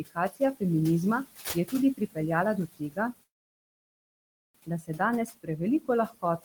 pacifikacija feminizma je tudi pripeljala do tega, da se danes s preveliko lahkoto vsak lahko identificira